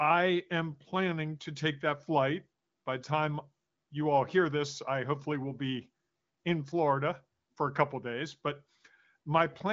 I am planning to take that flight. By time you all hear this, I hopefully will be in Florida for a couple days, but my plan